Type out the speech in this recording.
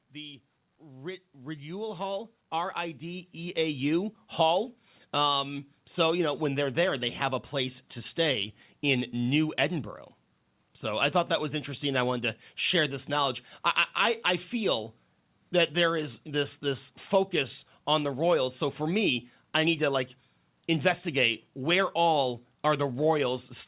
The Re- Renewal Hall, R I D E A U Hall. Um, so, you know, when they're there, they have a place to stay in New Edinburgh. So I thought that was interesting. I wanted to share this knowledge. I, I, I feel that there is this this focus on the Royals. So for me, I need to like investigate where all are the Royals